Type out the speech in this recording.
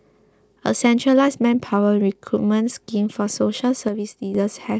a centralised manpower recruitment scheme for social service leaders has